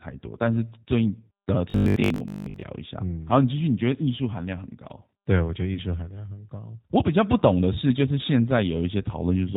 太多。但是最近呃针对电影我们可以聊一下。嗯，好，你继续。你觉得艺术含量很高？对，我觉得艺术含量很高。我比较不懂的是，就是现在有一些讨论，就是说